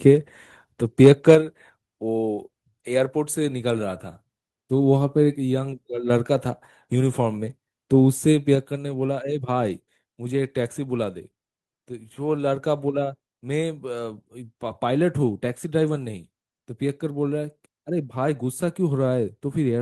है तो पियक्कर वो एयरपोर्ट से निकल रहा था तो वहां पर एक यंग लड़का था यूनिफॉर्म में तो उससे पियक्कर ने बोला ए भाई मुझे एक टैक्सी बुला दे तो जो लड़का बोला मैं अ, पा- पायलट हूँ टैक्सी ड्राइवर नहीं तो पियक्कर बोल रहा है अरे भाई गुस्सा क्यों हो रहा है तो फिर